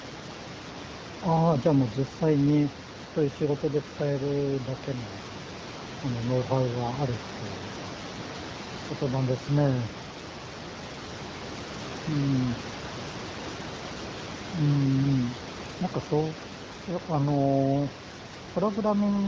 ああ、じゃあもう実際に、そういう仕事で使えるだけの、あの、ノウハウがあるっていうことなんですね。うん、うん、うんなんかそう、いやあのープログラミン